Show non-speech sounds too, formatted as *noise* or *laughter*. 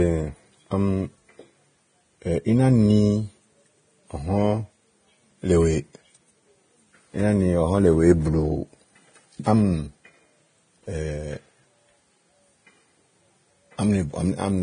*hesitation* Í ná ni ɔ̀hɔ̃ le wèeè, ína ni ɔ̀hɔ̃ le wèe tu blù *hesitation*